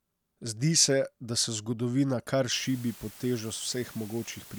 Zdi se, da se zgodovina kar šibi pod težo vseh mogočih